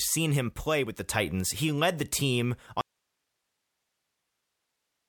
seen him play with the Titans. He led the team on